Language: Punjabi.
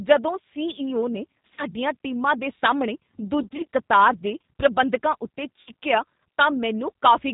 ਜਦੋਂ ਸੀ.ਈ.ਓ. ਨੇ ਸਾਡੀਆਂ ਟੀਮਾਂ ਦੇ ਸਾਹਮਣੇ ਦੂਜੀ ਕਤਾਰ ਦੇ ਪ੍ਰਬੰਧਕਾਂ ਉੱਤੇ ਚੀਕੀਆ ਤਾਂ ਮੈਨੂੰ ਕਾਫ਼ੀ